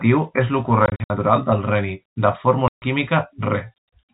natiu és l'ocurrència natural del reni, de fórmula química Re.